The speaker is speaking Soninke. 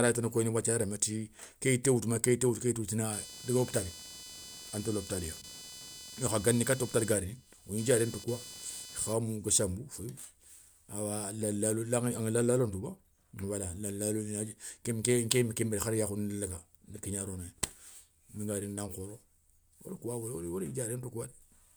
arayé tana koyini wathia remme nanti ké woutou ma ké yité woutou ina daga hopital. An télé hopitalya yo kha katta hopital ga rini wo gni diaréné kouya, khamou, gassamou, féyou, awa lalalo. aŋa lalalo ntou ba, wala lalalo niya nké yimé nké yimé har yakho ni ndi laga ndi ké gna rodouya. Minga rini nan khoro woda kouwa wori wogni diaréne ti kouwa dé.